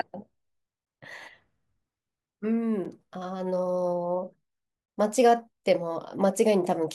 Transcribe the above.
ら。うん。あのー間違っても、間違いに多分気